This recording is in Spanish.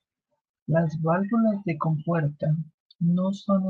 Las válvulas de compuerta no son